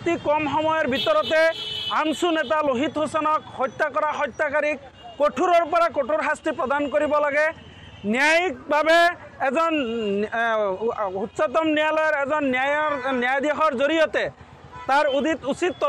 অতি কম সময়ৰ ভিতৰতে আনচু নেতা লোহিত হোচেনক হত্যা কৰা হত্যাকাৰীক কঠোৰৰ পৰা কঠোৰ শাস্তি প্ৰদান কৰিব লাগে ন্যায়িকভাৱে এজন উচ্চতম ন্যায়ালয়ৰ এজন ন্যায়ৰ ন্যায়াধীশৰ জৰিয়তে তাৰ উদিত উচিত